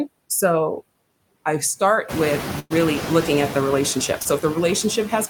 So I start with really looking at the relationship. So if the relationship has